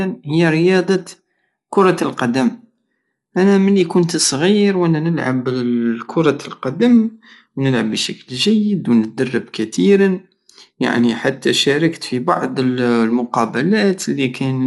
هي رياضة كرة القدم انا ملي كنت صغير وانا نلعب كرة القدم ونلعب بشكل جيد وندرب كتيرا يعني حتى شاركت في بعض المقابلات الي كانو